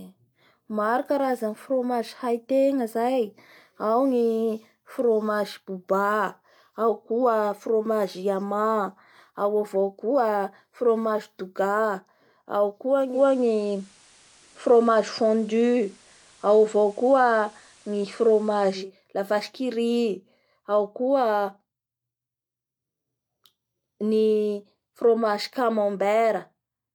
Maro ny karazana fromage haintegna zay. Ao gny fromage boba, ao koa fromage yama, ao avao koa fromage douga ao koa ny fromage fondue. Ao avao koa ny fromage la vache qui rit, ao koa ny fromage camambaire.